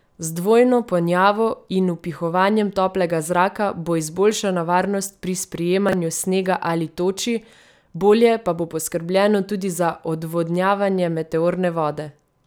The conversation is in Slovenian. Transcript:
Z dvojno ponjavo in vpihovanjem toplega zraka bo izboljšana varnost pri sprijemanju snega ali toči, bolje pa bo poskrbljeno tudi za odvodnjavanje meteorne vode.